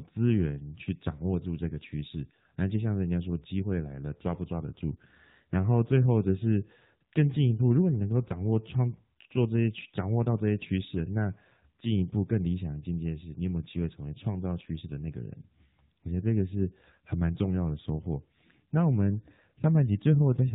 资源去掌握住这个趋势。然后就像人家说，机会来了，抓不抓得住。然后最后则是。更进一步，如果你能够掌握创做这些，掌握到这些趋势，那进一步更理想的境界是，你有没有机会成为创造趋势的那个人？我觉得这个是很蛮重要的收获。那我们上半集最后再想